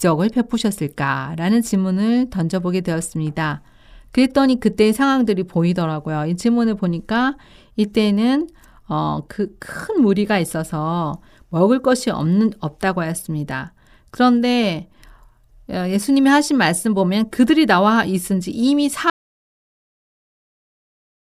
기적을 베푸셨을까라는 질문을 던져보게 되었습니다. 그랬더니 그때의 상황들이 보이더라고요. 이 질문을 보니까 이때는 어, 그 큰 무리가 있어서 먹을 것이 없는 없다고 하였습니다. 그런데 어, 예수님이 하신 말씀 보면 그들이 나와 있은 지 이미 사흘이